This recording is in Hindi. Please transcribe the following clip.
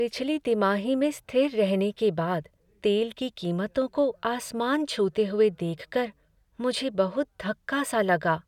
पिछली तिमाही में स्थिर रहने के बाद तेल की कीमतों को आसमान छूते हुए देख कर मुझे बहुत धक्का सा लगा।